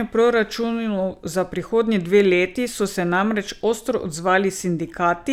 proračunov za prihodnji dve leti so se namreč ostro odzvali sindikati